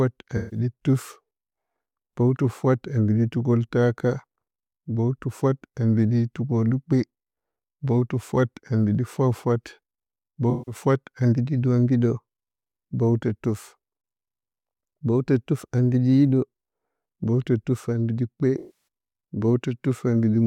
fwat a fwat, bəw tə fwat a mbiɗi tɨf, bəw tə fwat a mbiɗi tukoltaka bəw tə fwat a mbiɗi takolukpe bəw tə fwat a mbiɗi fwat fwat, bəw fwat a mbiɗi dombiɗə bəw tə tɨf bəw tə tɨf a mbiɗi hiɗə, bəw tə tɨf a mbiɗi kpe, bəw tə tɨf a mbiɗi